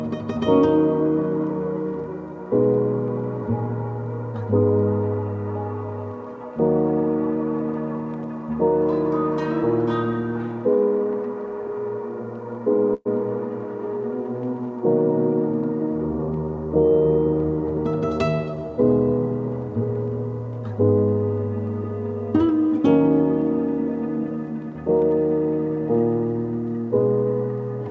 Música